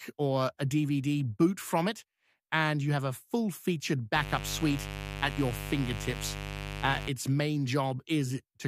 or a DVD boot from it, and you have a full featured backup suite at your fingertips. Uh, its main job is to